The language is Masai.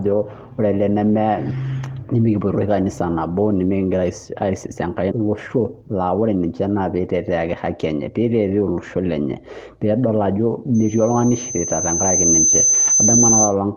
ajo mikipoito kanisa nabo olosho na ore ninche na pitetea aki haki enye pedol ajo metii oltungani oishirita tenkaraki ninche adamu